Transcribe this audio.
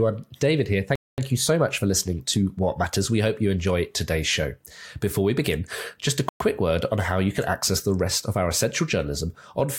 everyone. David here. Thank you so much for listening to Watt Matters. We hope you enjoy today's show. Before we begin, just a quick word on how you can access the rest of our essential journalism on